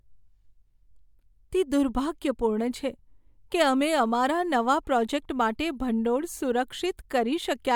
તે દુર્ભાગ્યપૂર્ણ છે કે અમે અમારા નવા પ્રોજેક્ટ માટે ભંડોળ સુરક્ષિત કરી શક્યા